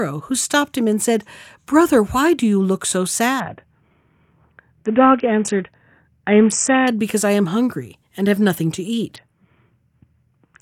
who stopped him and said, Brother, why do you look so sad? The dog answered, I am sad because I am hungry and have nothing to eat.